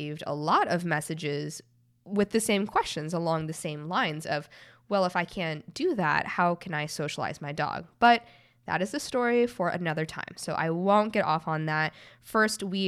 a lot of messages with the same questions along the same lines of, well, if I can't do that, how can I socialize my dog? But that is the story for another time. So I won't get off on that. First, we